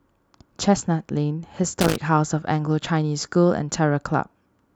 Chestnut Lane Historic House of Anglo Chinese School and Terror Club